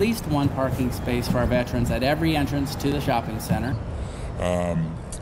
least one parking space for our veterans at every entrance to the shopping center. Um,